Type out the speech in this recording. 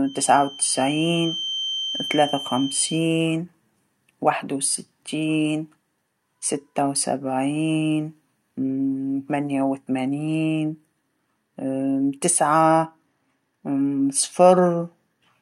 تسعه وتسعين، تلاثة وخمسين، واحد وستين، ثمانيه وثمانين، تسعه، صفر،